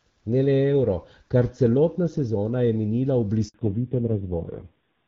Ne le euro, kar celotna sezona je minila v bliskovitem razvoju.